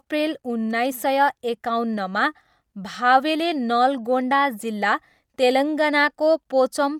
उन्नाइस सय एकाउन्नमा, भावेले नलगोन्डा जिल्ला तेलङ्गानाको